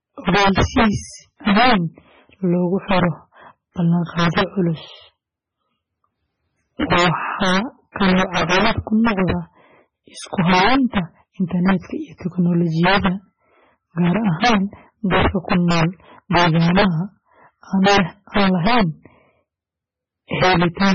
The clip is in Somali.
ogeysiis ahayn loogu xiro ballanqaadyo culus. Waxaa kaloo caqabad ku noqda isku halaynta internet-ka iyo tiknoolajiyadda, gaar ahaan dadka ku nool deegaannada aan lahayn helitaan